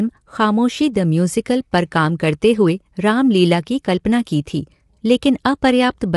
'Khamoshi the musical' पर काम करते हुए 'राम लीला' की कल्पना की थी, लेकिन अपर्याप्त